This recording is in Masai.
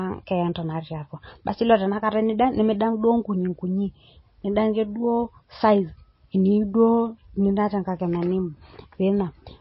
keenta natii atua basi ore tenakata nidany nimidanya sii duo nkunii nkunii, idanya ake duo size eniyeu duo ninya te nkakenya ino piinapa